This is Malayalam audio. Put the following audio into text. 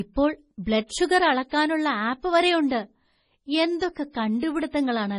ഇപ്പോൾ ബ്ലഡ് ഷുഗര്‍ അളക്കാനുള്ള ആപ്പ് വരെയുണ്ട്; എന്തൊക്കെ കണ്ടുപിടിത്തങ്ങളാണല്ലേ!